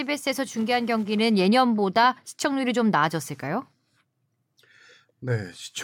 SBS에서 중계한 경기는 예년보다 시청률이 좀 나아졌을까요? 네,